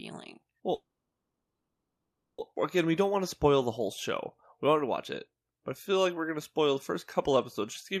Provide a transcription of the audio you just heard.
feeling. Well, again, we don't want to spoil the whole show. We want to watch it, but I feel like we're going to spoil the first couple episodes just to give